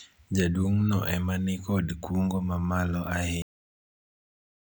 jaduong'no ema nikod kungo mamalo ahinya